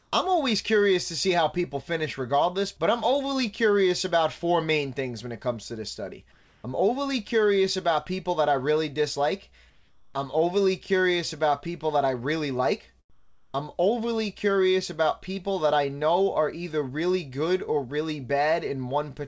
I'm always curious to see how people finish regardless, but I'm overly curious about four main things when it comes to this study. I'm overly curious about people that I really dislike. I'm overly curious about people that I really like. I'm overly curious about people that I know are either really good or really bad in one